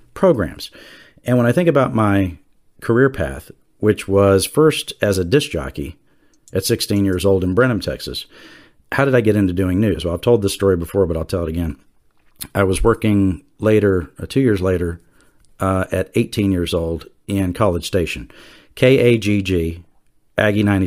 programs. And when I think about my career path, which was first as a disc jockey at 16 years old in Brenham, Texas, how did I get into doing news? Well, I've told this story before, but I'll tell it again. I was working later, uh, two years later, uh, at 18 years old in College Station, KAGG, Aggie